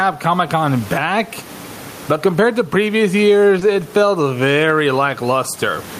have Comic Con back, but compared to previous years, it felt very lackluster.